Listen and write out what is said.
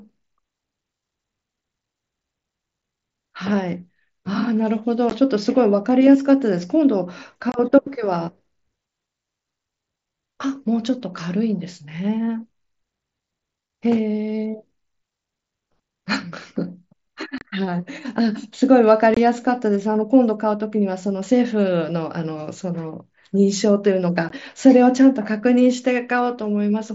はい。ああ、なるほど。ちょっとすごいわかりやすかったです。今度買うときは、あ、もうちょっと軽いんですね。へえ。はい、あ、すごいわかりやすかったです。あの今度買うときにはその政府の、あのその認証というのか、それをちゃんと確認して買おうと思います。